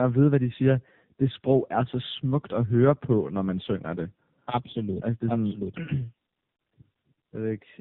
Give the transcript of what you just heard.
at vide, hvad de siger. Det sprog er så smukt at høre på, når man synger det. Absolut. Altså, det er sådan, absolut. Jeg ved ikke,